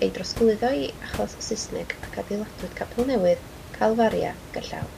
ei drosglwyddo i achos Saesneg ac adeiladwyd capel newydd, Calfaria, gerllaw.